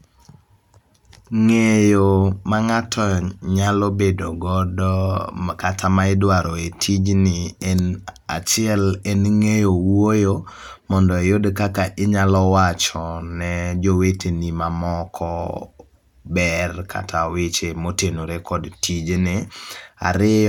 Ng'eyo ma ng'ato nyalo bedo godo kata ma idwaro e tijni en achiel en ng'eyo wuoyo mondo iyud kaka inyalo wacho ne joweteni mamoko ber kata weche motenore kod tijni. Ariyo